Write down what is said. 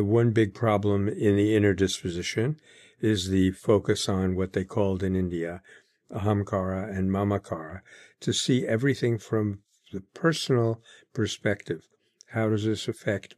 the one big problem in the inner disposition is the focus on what they called in India ahamkara and mamakara, to see everything from the personal perspective. How does this affect